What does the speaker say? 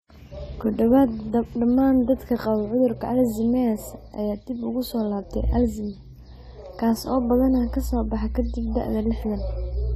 Ku dhowaad dhammaan dadka qaba cudurka Alzheimers ayaa dib ugu soo laabtay Alzheimers, kaas oo badanaa soo baxa ka dib da'da liixdhaan.